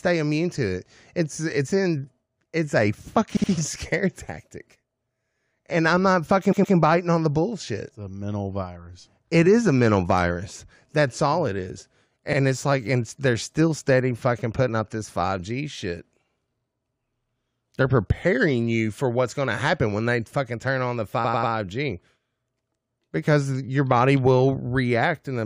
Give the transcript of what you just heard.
stay immune to it. It's it's in it's a fucking scare tactic. And I'm not fucking biting on the bullshit. It's a mental virus. It is a mental virus. That's all it is. And it's like and they're still steady fucking putting up this 5G shit. They're preparing you for what's going to happen when they fucking turn on the 5G. Because your body will react in a